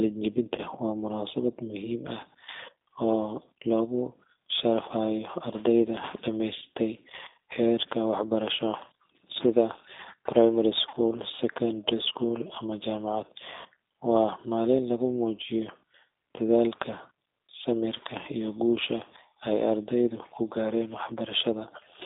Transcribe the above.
qalin-jabinta waa munaasabad muhiim ah oo lagu sharfayo ardayda dhamaystay heer waxbarasho sida primary school, secondary school, ama jaamacad. Waa maalin lagu muujiyo dadaalka, samirka, iyo guusha ay ardaydu ku gaareen waxbarashada.